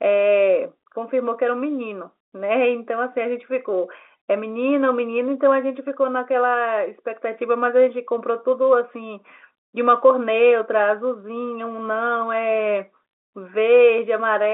é, confirmou que era um menino, né? Então, assim, a gente ficou, é menina ou menino, então a gente ficou naquela expectativa, mas a gente comprou tudo, assim, de uma cor neutra, azulzinho, um não, é verde,